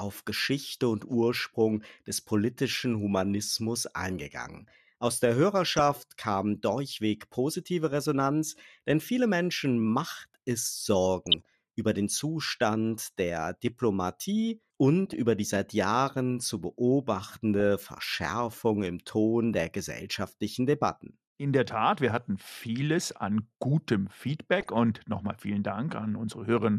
auf Geschichte und Ursprung des politischen Humanismus eingegangen. Aus der Hörerschaft kam durchweg positive Resonanz, denn viele Menschen macht es Sorgen über den Zustand der Diplomatie und über die seit Jahren zu beobachtende Verschärfung im Ton der gesellschaftlichen Debatten. In der Tat, wir hatten vieles an gutem Feedback und nochmal vielen Dank an unsere Hörerinnen